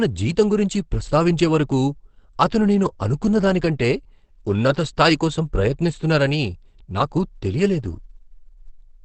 జీతం గురించి ప్రస్తావించే వరకు అతను నేను అనుకున్న దానికంటే ఉన్నత స్థాయి కోసం ప్రయత్నిస్తున్నారని నాకు తెలియలేదు.